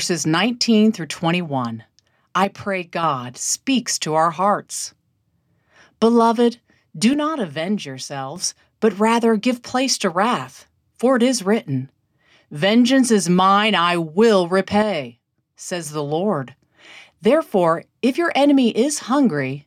verses 19 through 21. I pray God speaks to our hearts. Beloved, do not avenge yourselves, but rather give place to wrath, for it is written, Vengeance is mine, I will repay, says the Lord. Therefore, if your enemy is hungry,